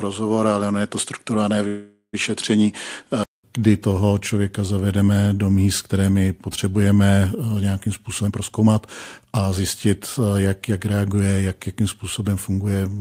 rozhovor, ale ono je to strukturované vyšetření, eh, kdy toho člověka zavedeme do míst, které my potřebujeme eh, nějakým způsobem proskoumat a zjistit, eh, jak, jak reaguje, jak, jakým způsobem funguje,